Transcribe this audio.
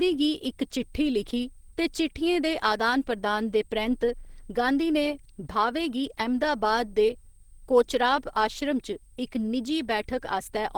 गी इक चिट्ठी लिखी ते चिट्ठियें दे आदान प्रदान दे परैंत्त, गांधी ने भावे गी अहमदाबाद दे कोचराब आश्रम च इक निजी बैठक आस्तै